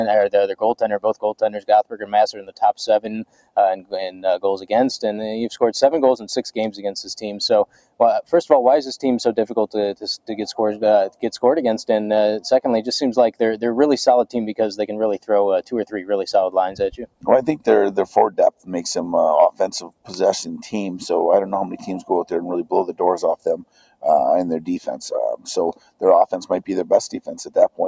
or their goaltender, both goaltenders Gothberg and Massa, in the top seven uh, and, uh, goals against, and you've scored seven goals in six games against this team. So, well, first of all, why is this team so difficult to, to, to get scored get scored against? And secondly, it just seems like they're they're really solid team because they can really throw two or three really solid lines at you. Well, I think their their forward depth makes them offensive possession team. So I don't know how many teams go out there and really blow the doors off them uh, in their defense. Um, so their offense might be their best defense at that point.